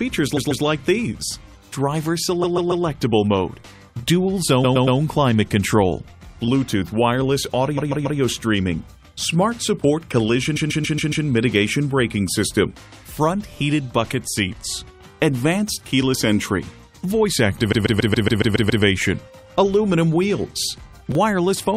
features like these. Driver Selectable Mode, Dual Zone Climate Control, Bluetooth Wireless Audio Streaming, Smart Support Collision Mitigation Braking System, Front Heated Bucket Seats, Advanced Keyless Entry, voice activation, aluminum wheels, wireless phone